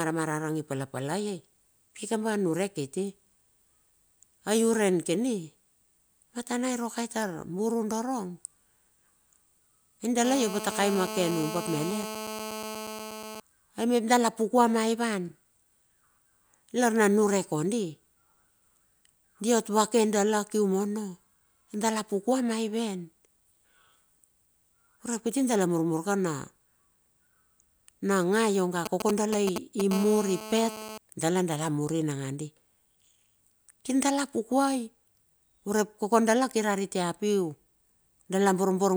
maramarang i pala palai pikamba a nurek kiti, ai uren kenin, omatana i ruo ka itar buru dorong, ai dala iova takei mo ken umbap melet. Ai me dala pukue maivan, lar na nurek kondi, diot vake dala kium ono. dala pukue maivan. urep kiti dala murmur kana, na nga ionga koke dala i mur i pet dala mur nangadi kir dala pukuai urep, koke dala kira riti a piu, dala borbor